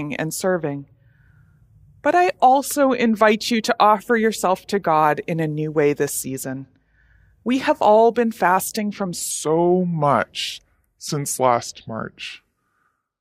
and serving. But I also invite you to offer yourself to God in a new way this season. We have all been fasting from so much since last March.